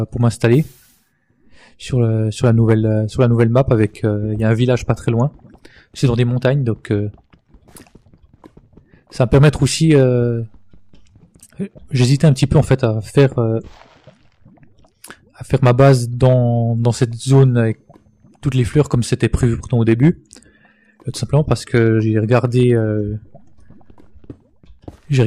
pour m'installer sur, euh, sur, la nouvelle, sur la nouvelle map. Avec, il y a un village pas très loin. C'est dans des montagnes, donc ça va me permettre aussi. J'hésitais un petit peu en fait à faire à faire ma base dans, dans, cette zone avec toutes les fleurs comme c'était prévu pourtant au début. Tout simplement parce que j'ai regardé j'ai